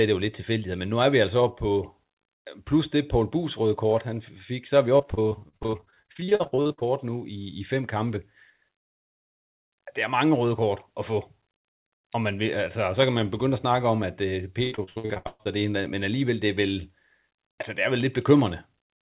at det var lidt tilfældigt, men nu er vi altså oppe på, øh, plus det Paul Bus røde kort, han fik, så er vi oppe på, på Fire røde kort nu i, i fem kampe. Det er mange røde kort at få. Og man vil, altså, så kan man begynde at snakke om, at øh, Pedro skulle ikke have haft, og det ene, men alligevel det er vel, altså det er vel lidt bekymrende,